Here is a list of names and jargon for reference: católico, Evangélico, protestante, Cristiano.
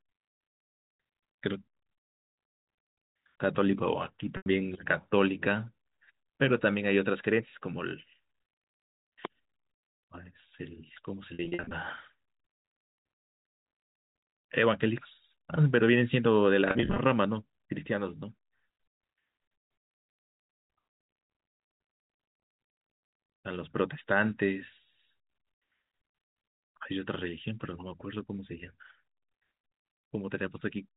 Creo católico o aquí también la católica, pero también hay otras creencias como el, ¿cuál es el- ¿cómo se le llama? Evangélicos, Ah, pero vienen siendo de la misma rama, ¿no? Cristianos, ¿no? A los protestantes. Hay otra religión, pero no me acuerdo cómo se llama. como tenemos aquí